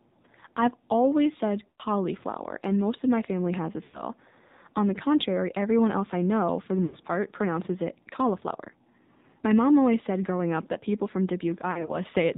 I've always said cauliflower, and most of my family has as well. On the contrary, everyone else I know, for the most part, pronounces it cauliflower. My mom always said growing up that people from Dubuque, Iowa say it